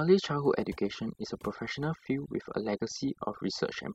early childhood education is a professional field with a legacy of research and